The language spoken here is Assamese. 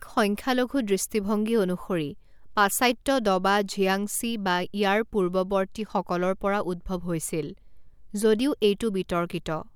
সংখ্যালঘু দৃষ্টিভংগী অনুসৰি পাশ্চাত্য দবা ঝিয়াংছি বা ইয়াৰ পূৰ্বৱৰ্তী সকলৰ পৰা উদ্ভৱ হৈছিল, যদিও এইটো বিতৰ্কিত।